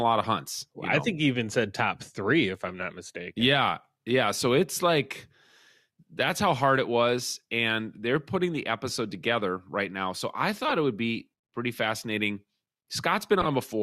lot of hunts. I think he even said top three, if I'm not mistaken. Yeah. Yeah. So it's like that's how hard it was. And they're putting the episode together right now. So I thought it would be pretty fascinating. Scott's been on before